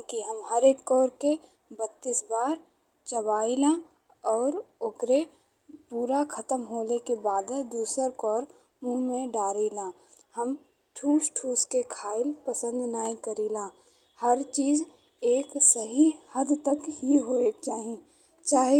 काहेकि हम हर एक कौर के बत्तीस बार चबाइल अउर ओकरा पूरा खतम हेले के बादे दुसर कौर मुँह में धइला। हम ठूस-ठूस के खाइला पसंद नाहीं करिला। हर चीज एक सही हद तक ही होएक चाही। चाहे